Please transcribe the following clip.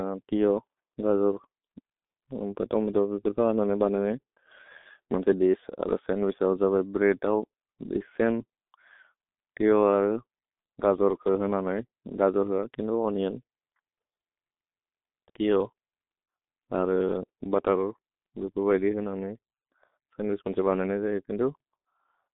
तियो, गजोर्क्, tomato बिछर् क अनने बनने। मन्से दिश् अर सन्द्विछ् अज भै, ब्रेअद् औ, भि समे तियो अर् गजोर्क हनने। गजोर्क, किन्दु ओनिओन्। तियो अर् बुत्तेर् बिछु भैदि हनने। सन्द्विछ् बनने जये, किन्दु